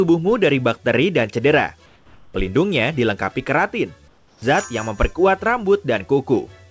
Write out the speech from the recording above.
tubuhmu dari bakteri dan cedera. Pelindungnya dilengkapi keratin, zat yang memperkuat rambut dan kuku.